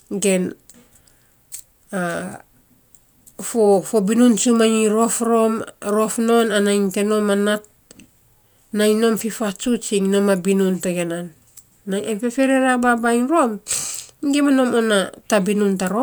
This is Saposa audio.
gen fo fo binun tsumanyi rof rom rof non ana nyi te nom a nat, nainy nom fifatsuts iny nom a binun to ya nan. nainy ai feferera bainy ror ai gima nom on ta binun ta